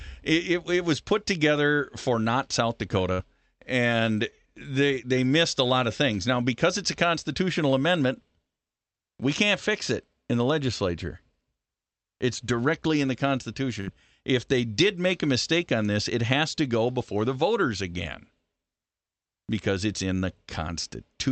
it, it was put together for not South Dakota, and they they missed a lot of things. Now, because it's a constitutional amendment, we can't fix it in the legislature. It's directly in the Constitution. If they did make a mistake on this, it has to go before the voters again because it's in the Constitution.